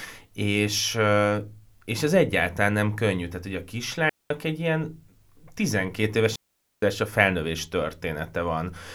és, és ez egyáltalán nem könnyű. Tehát, hogy a kislánynak egy ilyen 12 évesen a felnövés története van.